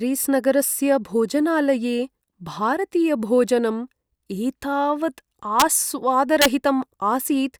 प्यारिस्नगरस्य भोजनालये भारतीयभोजनम् एतावत् आस्वादरहितम् आसीत्